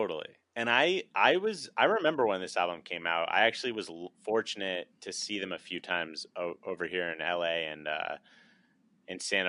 Totally. And I I was I remember when this album came out. I actually was fortunate to see them a few times o- over here in L.A. and uh, in Santa